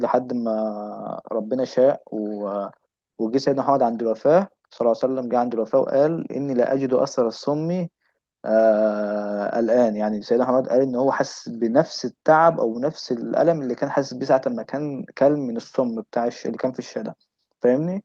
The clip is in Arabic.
لحد ما ربنا شاء و- آه، وجه سيدنا محمد عند الوفاة صلى الله عليه وسلم جه عند الوفاة وقال إني لا أجد أثر السم آه، الآن يعني سيدنا محمد قال إن هو حس بنفس التعب أو نفس الألم اللي كان حاسس بيه ساعة ما كان كل من السم بتاع الش- اللي كان في الشارع فاهمني؟